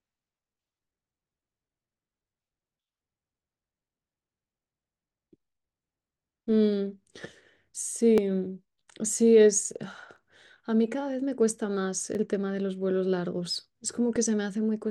mm. Sí, sí, es... A mí cada vez me cuesta más el tema de los vuelos largos. Es como que se me hace muy